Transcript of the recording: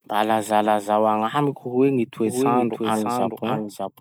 Mba lazalazao agnamiko hoe gny toetsandro agny Japon?